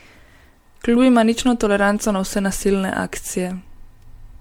Klub ima nično toleranco na vse nasilne akcije.